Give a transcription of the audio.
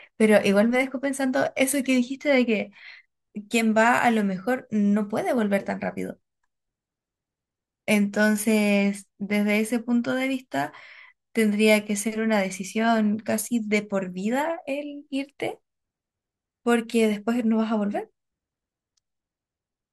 Pero igual me dejo pensando eso que dijiste de que quien va a lo mejor no puede volver tan rápido. Entonces, desde ese punto de vista, tendría que ser una decisión casi de por vida el irte, porque después no vas a volver.